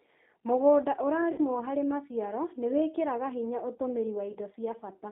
Mũgũnda ũrarĩmũo harĩ maciaro nĩ wĩkĩraga hinya ũtũmĩri wa indo cia bata